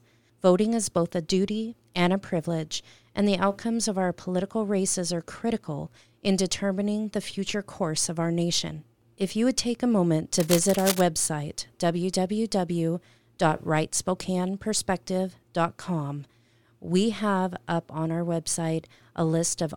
Voting is both a duty and a privilege, and the outcomes of our political races are critical in determining the future course of our nation. If you would take a moment to visit our website, www www.rightspokaneperspective.com, we have up on our website a list of